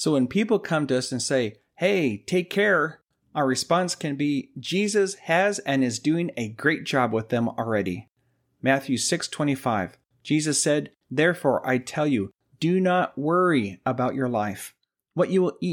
So when people come to us and say, "Hey, take care," our response can be Jesus has and is doing a great job with them already. Matthew 6:25. Jesus said, "Therefore I tell you, do not worry about your life, what you will